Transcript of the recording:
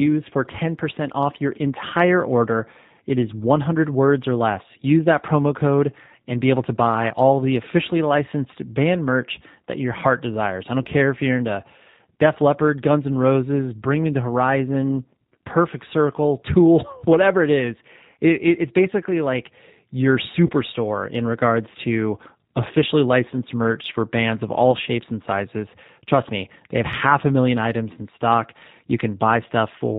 use for 10% off your entire order. It is 100 words or less. Use that promo code and be able to buy all of the officially licensed band merch that your heart desires. I don't care if you're into Def Leppard, Guns N' Roses, Bring Me the Horizon, Perfect Circle, Tool, whatever it is. It, it, it's basically like your superstore in regards to officially licensed merch for bands of all shapes and sizes. Trust me, they have half a million items in stock. You can buy stuff for